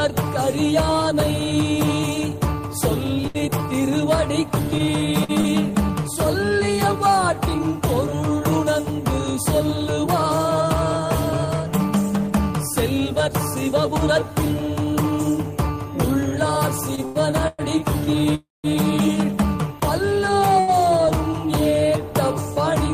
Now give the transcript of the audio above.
அரியானை சொல்லி திருவடிக்கு சொல்லிய பாட்டின் பொருளுணர்ந்து சொல்லுவார் செல்வர் சிவபுரத்தின் உள்ளார் சிவனடிக்கீ